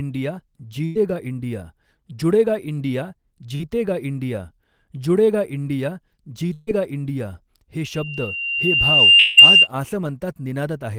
India, जीतेगा India, जुड़ेगा India, जीतेगा इंडिया, जुड़ेगा इंडिया, जीतेगा इंडिया, हे शब्द, हे भाव आज आसमंतात निनादत